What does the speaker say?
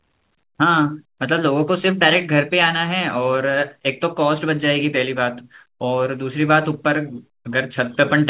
हाँ मतलब लोगों को सिर्फ डायरेक्ट घर पे आना है और एक तो कॉस्ट बच जाएगी पहली बात और दूसरी बात ऊपर अगर छत पे अपन